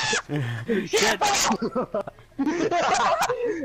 Shit.